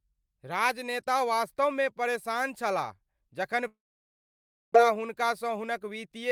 राजनेता वास्तवमे परेशान छलाह जखन द्वारा हुनकासँ हुनक वित्तीय